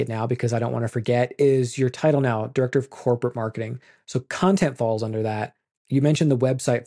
it now because I don't want to forget is your title now, Director of Corporate Marketing. So content falls under that you mentioned the website